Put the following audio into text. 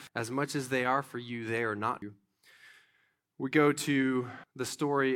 as much as they are for you, they are not you. We go to the story